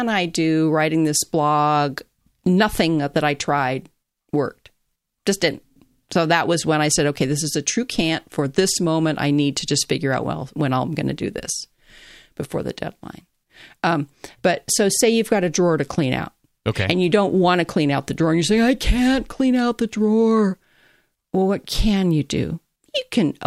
I do writing this blog? Nothing that I tried worked, just didn't. So that was when I said, okay, this is a true can't for this moment. I need to just figure out well when I'm going to do this before the deadline. Um, but so say you've got a drawer to clean out. Okay. And you don't want to clean out the drawer. And you're saying, I can't clean out the drawer. Well, what can you do? You can